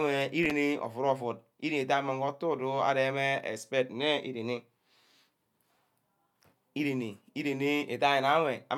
ewe íderemma ovut ovut îdai oven wo arem expect nne îrenne. irenne irenne idaina ewe